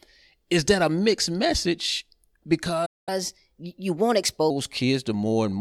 Is that a mixed message? Because you want to expose kids to more and